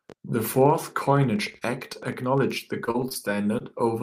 The Fourth Coinage Act acknowledged the gold standard over